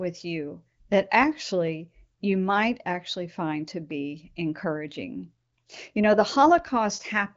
with you that actually you might actually find to be encouraging. You know, the Holocaust